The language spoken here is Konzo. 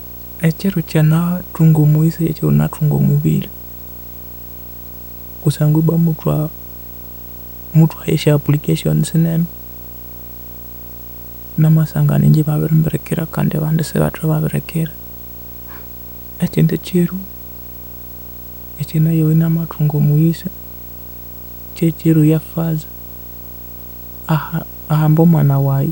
Ekiro kya na- thunga omugisa kyekiro nathunga omubiri kusangwa ibwa muthwa muthwahayo esya application sinene namasangalha ingye ebabirinibirikira kundi abandi esibathababirikira ekindi kiro ekyanaowa inamathunga omughisa kyekiro eya father ahamba ahamba omwana waghe